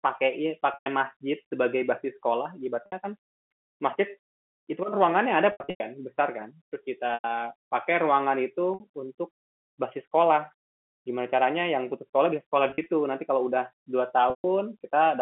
pakai pakai masjid sebagai basis sekolah. Ibaratnya kan masjid itu kan ruangannya ada pasti kan, besar kan. Terus kita pakai ruangan itu untuk basis sekolah. Gimana caranya yang putus sekolah bisa sekolah di situ. Nanti kalau udah 2 tahun, kita